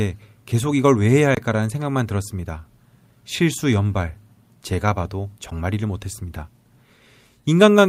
계속 이걸 왜 해야 할까라는 생각만 들었습니다. 실수 연발. 제가 봐도 정말 일을 못했습니다. 인간관계는